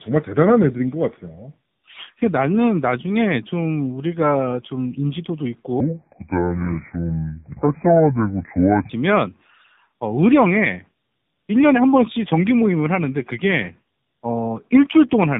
정말 대단한 애들인 것 같아요. 그러니까 나는 나중에 좀 우리가 좀 인지도도 있고 그 다음에 좀 활성화되고 좋아지면 어, 의령에 1년에 한 번씩 정기 모임을 하는데 그게 어, 일주일 동안 하는